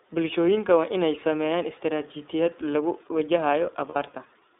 Bulshooyinka waa inay sameeyaan istaraatiijiyad lagu wajahayo abaarta.